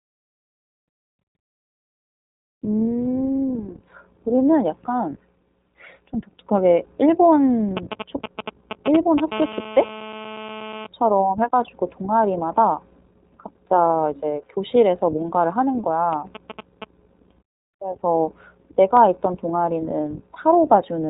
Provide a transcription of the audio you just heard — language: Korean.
음. 우리는 약간 좀 독특하게 일본 축 일본 학교 축제처럼 해 가지고 동아리마다 각자 이제 교실에서 뭔가를 하는 거야. 그래서 내가 있던 동아리는 타로 봐 주는